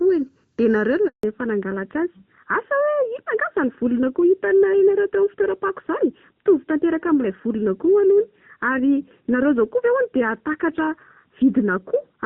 akoany, de nareo no lazainy fa nangalatra azy. Asa hoe inona angaha izany volon'akoho hitany narianareo teo amin'ny fitoeram-pako izany? Mitovy tanteraka amin'ilay volon'akoany hono. Ary nareo zao koa ve hono de ahatakatra vidin'akoho